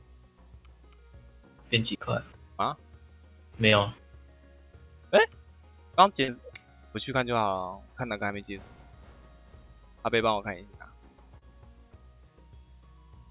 变几块？啊？没有。哎，刚减。不去看就好了，看哪个还没解？阿贝帮我看一下。